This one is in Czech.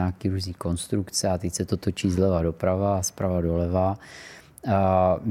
nějaký různé konstrukce a teď se to točí zleva doprava a zprava doleva. A my